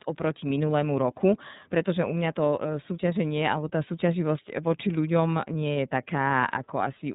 oproti minulému roku, pretože u mňa to e, súťaženie alebo tá súťaživosť voči ľuďom nie je taká ako asi u